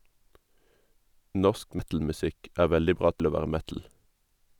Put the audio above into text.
Norsk metalmusikk er veldig bra til å være metal.